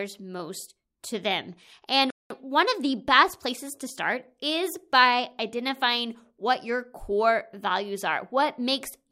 most to them. And one of the best places to start is by identifying what your core values are, what makes